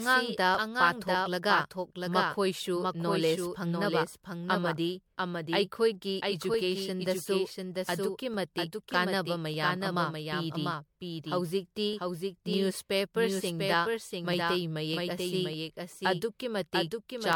ꯑꯁꯤ ꯑꯉꯥꯡꯗ ꯄꯥꯊꯣꯛꯂꯒ ꯃꯈꯣꯏꯁꯨ ꯅꯣꯂꯦꯖ ꯐꯪꯅꯕ ꯑꯃꯗꯤ ꯑꯩꯈꯣꯏꯒꯤ ꯏꯑꯦꯖꯨꯀꯦꯁꯟꯗꯁꯨ ꯑꯗꯨꯛꯀꯤ ꯃꯇꯤꯛ ꯀꯥꯥꯟꯅꯕ ꯃꯌꯥꯝ ꯑꯃ ꯄꯤꯔꯤ, ꯍꯧꯖꯤꯛꯇꯤ ꯅ꯭ꯌꯨꯁꯄꯦꯄꯔꯁꯤꯡꯗ ꯃꯩꯇꯩ ꯃꯌꯦꯛ ꯑꯁꯤ ꯑꯗꯨꯛꯀꯤ ꯃꯇꯤꯛ